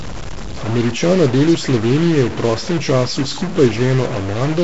Američan na delu v Sloveniji je v prostem času skupaj z ženo Amando